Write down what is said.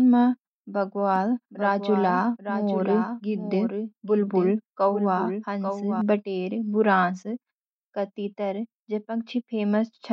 में बग्वाल, राजूला, मोर, गिद्ध, बुलबुल, कौवा, हंस, बटेर, बुरांश का तीतर जैं पक्षी फैमस